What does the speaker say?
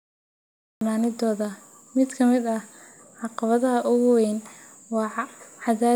madax-bannaanidooda. Mid ka mid ah caqabadaha ugu waa weyn waa